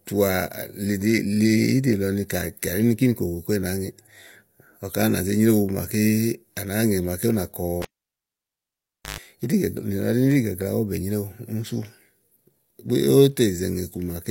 àtuà li ɖìli íɖì íɖìlɔ ni ka kayi ka ɖí kínì kòkòkò é nàá ŋeè. ɔwɔ ká nà zé nyréwu màa à nàáa ŋè màaké ú nà kɔ íɖìga nìlɔ ɖí íɖìgagla ówò bèe nyréwu kíni súówò bue ówò tè ze ŋè iku màaké